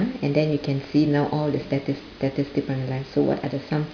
ha and then you can see now all the statis~ statistic from your life so what are the some